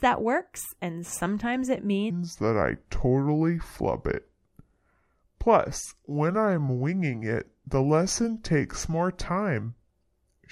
that works, and sometimes it means that I totally flub it. Plus, when I'm winging it, the lesson takes more time.